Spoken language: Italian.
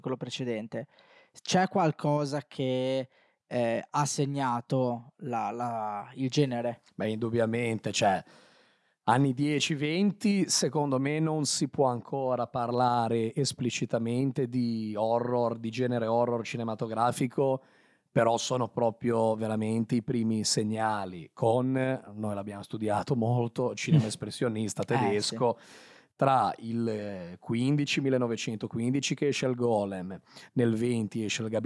secolo precedente, c'è qualcosa che eh, ha segnato la, la, il genere? Beh, indubbiamente, cioè anni 10-20 secondo me non si può ancora parlare esplicitamente di horror, di genere horror cinematografico però sono proprio veramente i primi segnali con, noi l'abbiamo studiato molto, cinema espressionista tedesco. Eh, sì tra il 15, 1915 che esce il Golem, nel 20 esce il